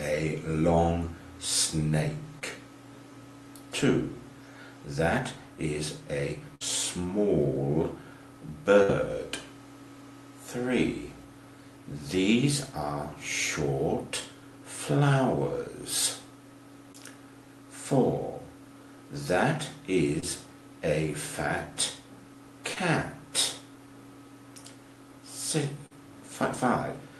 a long snake. Two, that is a small bird. Three, these are short flowers. Four, that is a fat cat. Six, five, five,